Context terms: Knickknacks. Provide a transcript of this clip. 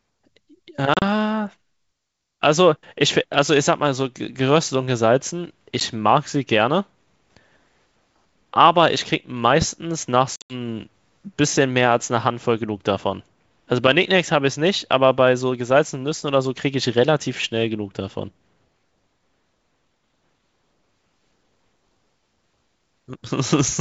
Ah, also ich, fi- also ich sag mal so ge- geröstet und gesalzen. Ich mag sie gerne. aber ich krieg meistens nach so ein bisschen mehr als einer Handvoll genug davon. Also bei Nicknacks habe ich es nicht, aber bei so gesalzenen Nüssen oder so kriege ich relativ schnell genug davon.